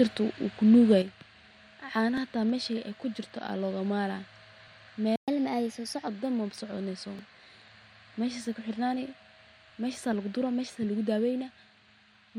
kunuugaayo, meeshaas ayaa lagu daweyni,